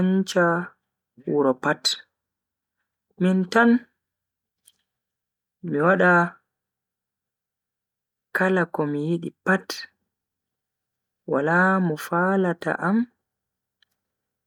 wancha wuro pat min tan mi wada kala komi yidi pat wala mo falata am